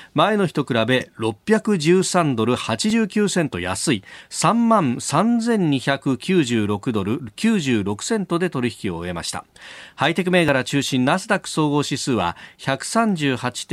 前の日と比べ613ドル89セント安い3万3296ドル96セントで取引を終えましたハイテク銘柄中心ナスダック総合指数は138.10